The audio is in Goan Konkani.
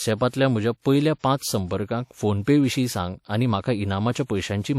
व्हॉट्सऍपांतल्या म्हज्या पयल्या पांच संपर्कांक फोनपेविशीं सांग आनी म्हाका इनामाच्या पयशांची